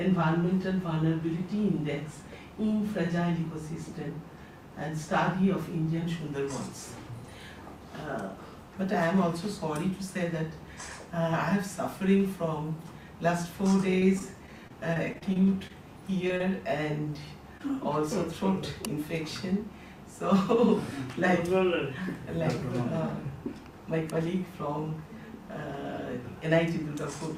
environmental vulnerability index in fragile ecosystem and study of Indian Sundarbans. Uh, but I am also sorry to say that uh, I have suffering from last four days uh, acute ear and also throat infection. So, like, like uh, my colleague from uh, NIT Durgapur.